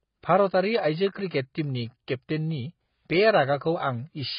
भारतारि आइजो क्रिकेट टीमनि केप्तेननि बे रागाखौ आं